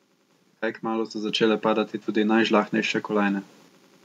Kaj kmalu so začele padati tudi najžlahtnejše kolajne.